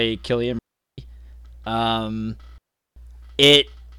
Cillian Um, it